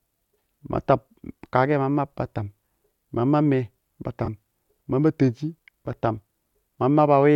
kakɛ ma mab ba tam ma mab mee ba tam, ma mab tenshi ba tam ma mab a wɪ